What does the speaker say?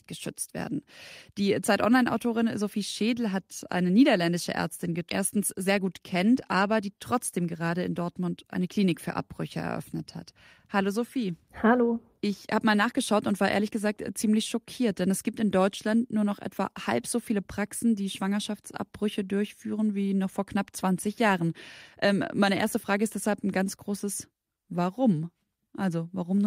geschützt werden. Die Zeit Online-Autorin Sophie Schädel hat eine niederländische Ärztin getroffen, erstens sehr gut kennt, aber die trotzdem gerade in Dortmund eine Klinik für Abbrüche eröffnet hat. Hallo Sophie. Hallo. Ich habe mal nachgeschaut und war ehrlich gesagt ziemlich schockiert, denn es gibt in Deutschland nur noch etwa halb so viele Praxen, die Schwangerschaftsabbrüche durchführen, wie noch vor knapp 20 Jahren. Ähm, meine erste Frage ist deshalb ein ganz großes Warum? Also, warum nur